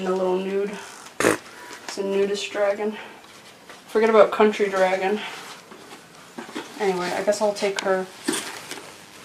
a little nude. It's a nudist dragon. Forget about country dragon. Anyway, I guess I'll take her